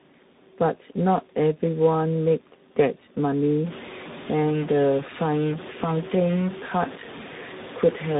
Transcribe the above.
but not everyone made that money and the find funding cut could have